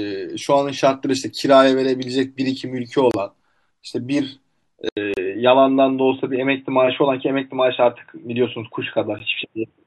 e, şu anın şartları işte kiraya verebilecek bir iki mülkü olan işte bir e, yalandan da olsa bir emekli maaşı olan ki emekli maaşı artık biliyorsunuz kuş kadar hiçbir şey